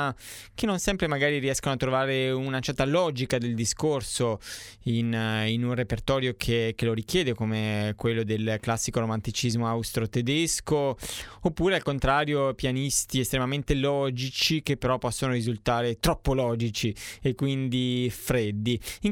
che non sempre magari riescono a trovare una certa logica del discorso in, in un repertorio che, che, lo richiede, come quello del classico romanticismo austro-tedesco, oppure al contrario pianisti estremamente logici che però possono risultare troppo logici e quindi freddi. In